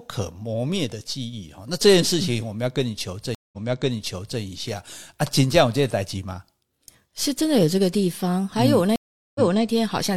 可磨灭的记忆哈。那这件事情，我们要跟你求证一下啊。锦江有这代机吗？是真的有这个地方？还有我那天好像